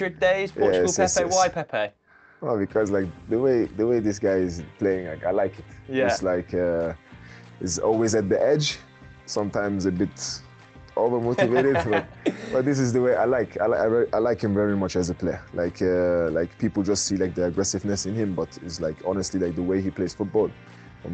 Madrid days, Portugal yes, Pepe. Yes, Why Pepe? Well, because like the way the way this guy is playing, like I like it. Yeah. It's like uh, it's always at the edge, sometimes a bit overmotivated, but, but this is the way I like. I, li I, like him very much as a player. Like uh, like people just see like the aggressiveness in him, but it's like honestly like the way he plays football for